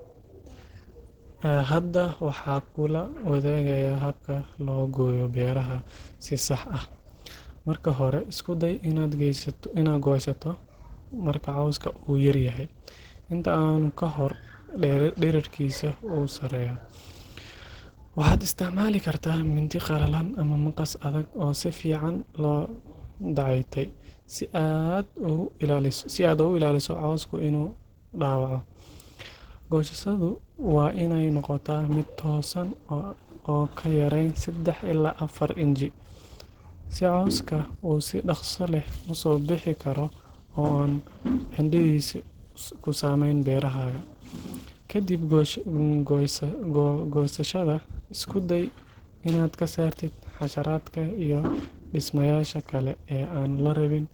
Hadda waxaan kula wadaagayaa habka lagu gooyo beerahaaga si sax ah. Marka hore, isku day inaad goysato marka cawska ugu yar yahay, inta aanu ka korin dhererkiisa ugu sarreeya. Waxaad isticmaali kartaa mindi qalalan ama maqas adag oo si fiican loo dayactay si aad uga ilaaliso cawska inuu dhaawaco. Goysashadu waa inay noqotaa mid toosan oo aan ka yarayn saddex ilaa afar inji, si cawska uu si dhakhso leh u soo bixi karo oo aanu cidhiidhi ku samayn beerahaaga. Ka dib goysashada, isku day inaad ka saartid xasharaadka iyo dhismayaasha kale ee aan la rabin